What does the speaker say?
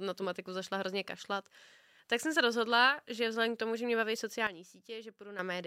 na tu matiku zašla hrozně kašlat. Tak jsem se rozhodla, že vzhledem k tomu, že mě baví sociální sítě, že půjdu na média.